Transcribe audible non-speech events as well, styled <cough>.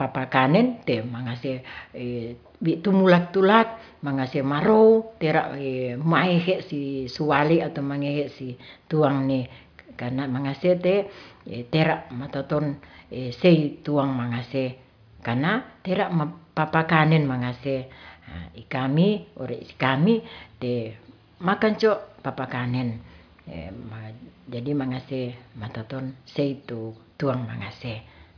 papakanen te mangase <hesitation> bitumulat tulat mangase marow era <hesitation> maeke si suwalew ato mangehe si tuangne kana mangese te <hesitation> tera mataton <hesitation> sei tuang mangasey kana tera' papakanen mangasey. <hesitation> kami ore' si kami te makangco papakanen. <hesitation> jadi mangase mataton sei tu tuang mangase.